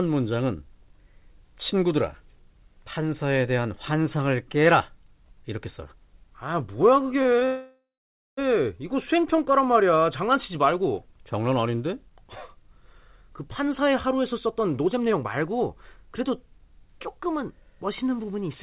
문장은 친구들아, 판사에 대한 환상을 깨라. 이렇게 써라. 아 뭐야 그게 이거 수행평가란 말이야 장난치지 말고 장난 아닌데? 그 판사의 하루에서 썼던 노잼 내용 말고 그래도 조금은 멋있는 부분이 있을